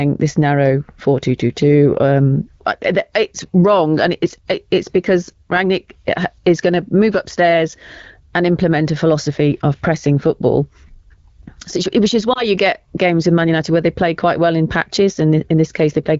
this narrow four-two-two-two. Um, it's wrong, and it's it's because Rangnick is going to move upstairs and implement a philosophy of pressing football, which is why you get games with Man United where they play quite well in patches, and in this case, they played